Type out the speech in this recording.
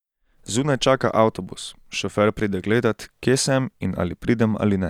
Zunaj čaka avtobus, šofer pride gledat, kje sem in ali pridem ali